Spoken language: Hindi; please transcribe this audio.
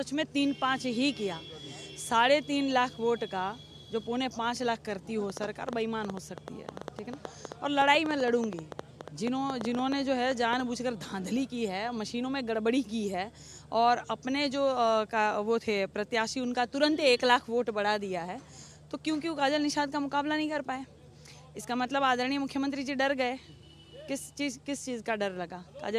सच में तीन पाँच ही किया साढ़े तीन लाख वोट का जो पौने पाँच लाख करती हो सरकार बेईमान हो सकती है ठीक है ना और लड़ाई में लड़ूंगी जिन्हों जिन्होंने जो है जानबूझकर धांधली की है मशीनों में गड़बड़ी की है और अपने जो आ, का वो थे प्रत्याशी उनका तुरंत एक लाख वोट बढ़ा दिया है तो क्योंकि वो काजल निषाद का मुकाबला नहीं कर पाए इसका मतलब आदरणीय मुख्यमंत्री जी डर गए किस चीज़ किस चीज़ का डर लगा काजल